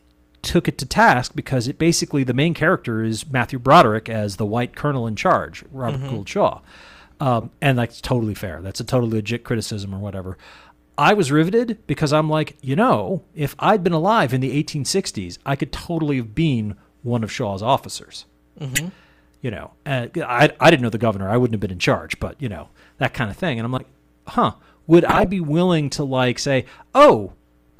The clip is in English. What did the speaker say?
took it to task because it basically the main character is Matthew Broderick as the white colonel in charge, Robert mm-hmm. Gould Shaw, um, and that's totally fair. That's a totally legit criticism or whatever. I was riveted because I'm like, you know, if I'd been alive in the 1860s, I could totally have been one of Shaw's officers. Mm-hmm. You know, uh, I I didn't know the governor. I wouldn't have been in charge, but you know that kind of thing. And I'm like, huh? Would I be willing to like say, oh,